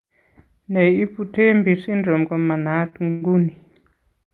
Ne ibu TEMPI syndrome ko manaat ng'uni.